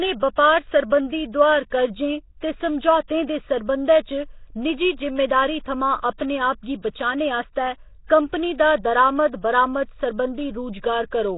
बपार सरबंधी दोआर कर्जें ते समझौतें दे सरबंधै च निजी जिम्मेदारी थमां अपने आप गी बचाने आस्तै, कंपनी दा दरामद बरामद सरबंधी रूजगार करो।